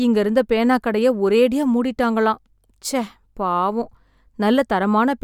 இங்கே இருந்த பேனாக்கடைய ஒரேடியா மூடிட்டாங்களாம். ச்ச பாவம். நல்ல தரமான